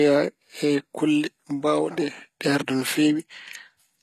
jeyaa e kulle mbaawɗe ɗeerde no feewi.